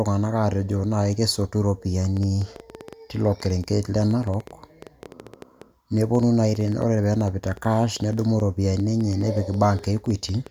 iltung'anak atejo nai kesotu ropiyaiani tilo kerenket le Narok, neponu nai tene ore penapita cash ,nedumu ropiyaiani enye nepik bank e Equity,